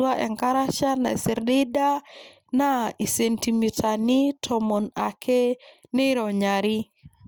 enkarasha naisirdiida naa isentimitani tomon ake neironyari.